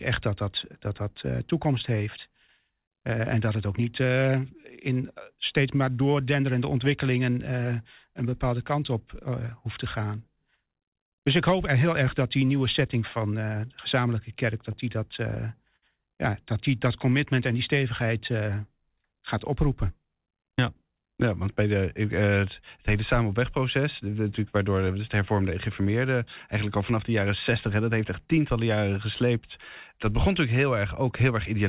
echt dat dat, dat, dat toekomst heeft. en dat het ook niet in steeds maar doordenderende ontwikkelingen een bepaalde kant op hoeft te gaan. Dus ik hoop heel erg dat die nieuwe setting van eh, de gezamenlijke kerk, dat die dat, eh, ja, dat, die dat commitment en die stevigheid eh, gaat oproepen. Ja, want bij de, eh, het, hele samen op wegproces, natuurlijk waardoor eh, dus de hervormde en geformeerde, eigenlijk al vanaf de jaren zestig. hè, dat heeft echt tientallen jaren gesleept. Dat begon natuurlijk heel erg, ook heel erg